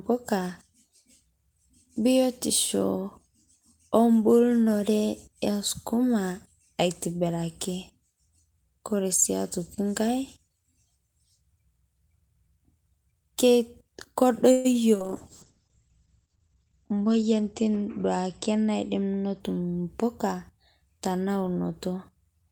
mpuka, biotisho o mbulunore o sukuma aitobiraki. Kore sii nkai, kedoyo emoyian teneduaki naaji netum impoka, tena unoto.